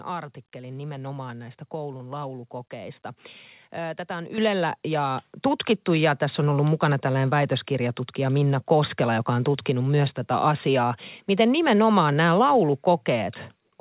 artikkelin nimenomaan näistä koulun laulukokeista. Tätä on Ylellä ja tutkittu ja tässä on ollut mukana tällainen väitöskirjatutkija Minna Koskela, joka on tutkinut myös tätä asiaa. Miten nimenomaan nämä laulukokeet